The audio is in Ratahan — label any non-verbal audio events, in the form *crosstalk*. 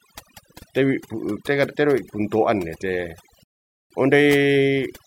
te wi *unintelligible* te ri puntoane te ondey